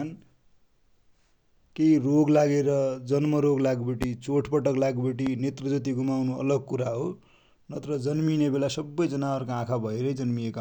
। कि रोग लागेर, जन्म रोग लाग्बटी, चोटपटक लाग्बटि, नेत्र ज्योति गुमउनु अलग कुरा हो नत्र जन्मिने बेला सब्बै जनावर का आखा भैबटी जन्मिएका